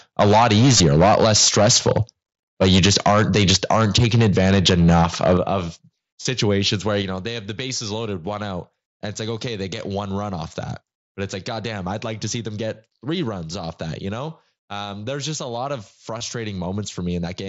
a lot easier, a lot less stressful, but you just aren't, they just aren't taking advantage enough of, of situations where, you know, they have the bases loaded, one out. And it's like, okay, they get one run off that. But it's like, goddamn, I'd like to see them get three runs off that, you know? Um, there's just a lot of frustrating moments for me in that game.